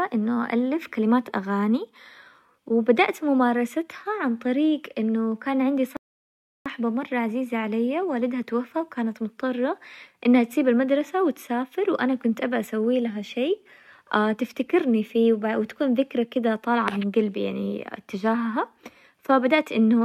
وكانت دايماً هدفي اللي أبي أوصله وصراحةً، كل شي يعني هي متعبة لكن كل شي ممكن يهون بس لما أشوف ابتسامة المريظ تتغير أحس إنه أغير شخصية بالكامل، ونظرتهم لي إنه أنا سويتلهم شي مرة كبير ويترك في نفسيتهم فتكون نظرتهم